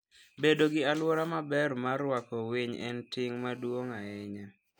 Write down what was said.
Bedo gi alwora maber mar rwako winy en ting' maduong' ahinya.